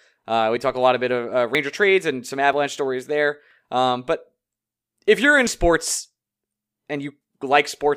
Uh, we talk a lot a bit of uh, uh, Ranger trades and some Avalanche stories there. Um, but if you're in sports and you like sports